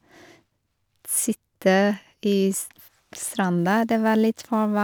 Sitte i sf stranda, det var litt for